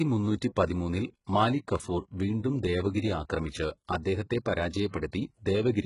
മുന്നൂറ്റി പതിമൂന്നില് മാലിക് കഫൂർ വീണ്ടും ദേവഗിരി ആക്രമിച്ച് അദ്ദേഹത്തെ പരാജയപ്പെടുത്തി ദേവഗിരിയുടെ